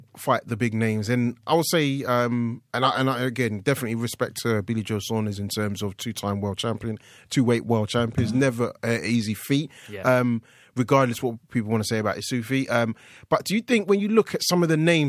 fight the big names. And I would say, um, and, I, and I, again, definitely respect to Billy Joe Saunders in terms of two time world champion, two weight world champions, mm never an easy feat. Yeah. Um, regardless what people want to say about Isufi. Um, but do you think when you look at some of the names